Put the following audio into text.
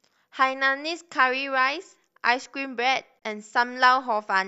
hainanese curry rice ice cream bread and Sam Lau Hor Fun